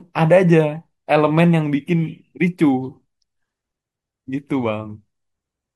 ada aja elemen yang bikin ricuh Gitu bang.